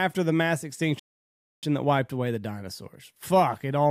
after the mass extinction that wiped away the dinosaurs. Fuck, it all